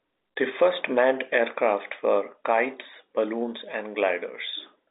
The first manned aircraft were kites, balloons and gliders.